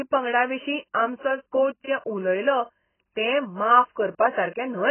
पंगडाविशीं आमचो कोच जें उलयलो तें माफ करपासारकें न्हयच.